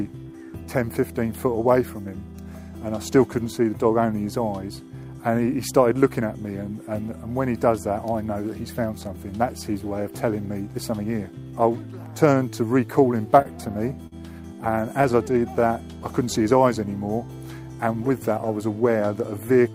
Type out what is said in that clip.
10-15 foot away from him and I still couldn't see the dog, only his eyes. And he, he started looking at me, and, and, and when he does that, I know that he's found something. That's his way of telling me there's something here. I'll turn to recall him back to me, and as I did that, I couldn't see his eyes anymore. And with that, I was aware that a vehicle